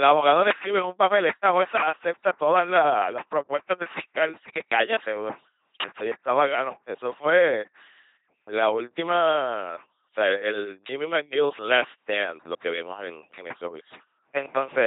abogado le escribe en un papel, esta jueza acepta todas las propuestas del fiscal, así que cállate. Seguro. Eso ya está vagano. Eso fue la última, o sea, el, Jimmy McGill's Last Stand, lo que vimos en, ese juicio. Entonces,